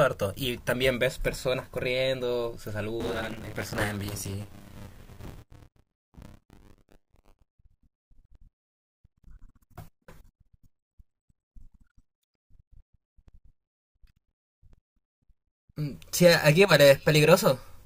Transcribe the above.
harto. Y también ves personas corriendo, se saludan, hay personas en bici. Mm, Sí, aquí vale, es peligroso.